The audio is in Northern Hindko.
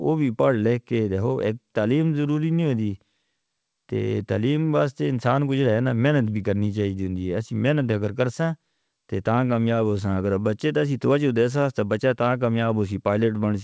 وہ بھی پڑھ لکھ کے دیکھو۔ تعلیم ضروری نہیں ہوتی تعلیم باستے انسان کوشش میند بھی کرنی چاہی دی ہے۔ اس ہی میند اگر کرساں تے تاں کامیاب ہوساں۔ اگر بچے تسیے توجہ دے ساستہ بچہ تاں کامیاب ہو سی، پائلٹ بن